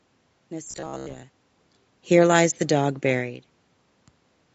Nostalgia Here lies the dog buried.